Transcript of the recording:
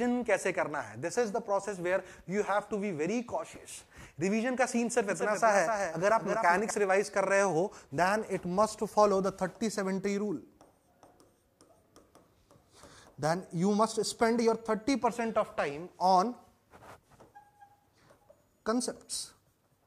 कैसे करना है this is the process where you have to be very cautious revision का सीन सिर्फ इतना सा है अगर आप मैकेनिक्स रिवाइज कर रहे हो then it must follow the thirty seventy rule then must spend your thirty percent of time on concept